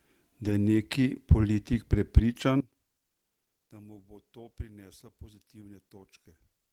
da je neki politik prepričan, da mu bo to prineslo pozitivne točke?